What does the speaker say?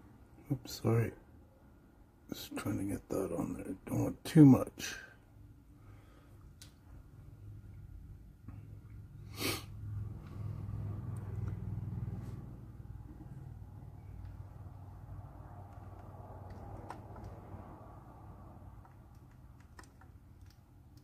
Oops, sorry. Just trying to get that on there. Don't want too much.